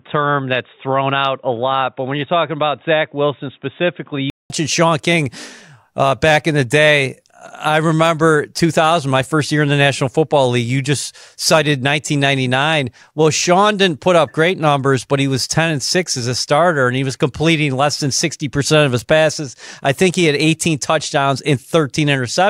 term that's thrown out a lot. But when you're talking about Zach Wilson specifically, you mentioned Shaun King uh, back in the day. I remember 2000, my first year in the National Football League. You just cited 1999. Well, Shaun didn't put up great numbers, but he was 10 and 6 as a starter, and he was completing less than 60% of his passes. I think he had 18 touchdowns and 13 interceptions.